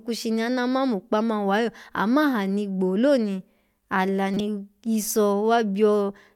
shini ana ma mokpa man wa yo, aha ni gbo lo ni, ala ni yiso wa byo